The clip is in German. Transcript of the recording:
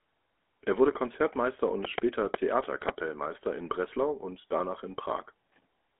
Er wurde Konzertmeister und später Theaterkapellmeister in Breslau und danach in Prag.